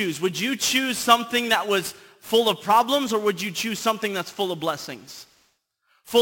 choose? Would you choose something that was full of problems, or would you choose something that's full of blessings? Full